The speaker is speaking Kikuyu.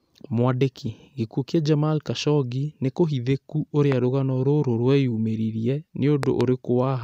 Mwandĩki: Gĩkuo kĩa Jamal Khashoggi nĩkũhithĩku ũrĩa rũgano rũrũ rweyumĩririe, nĩũndũ ũrĩkũ